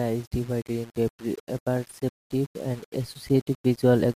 is divided into apperceptive and associative visual